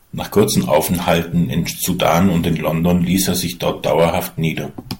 Nach kurzen Aufenthalten im Sudan und in London ließ er sich dort dauerhaft nieder.